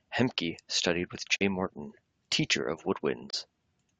Hemke studied with Jay Morton, teacher of woodwinds.